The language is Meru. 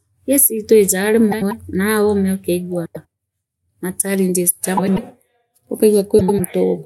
yes itwiijaa rimwe naa ome likangu machallenges jamwe ukaigua kwi muntu